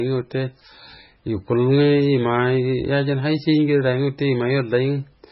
ngwə wate yəma yual day ngwə